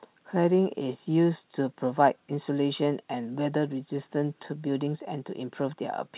cladding is used to provide insulation and weather resistance to buildings and to improve their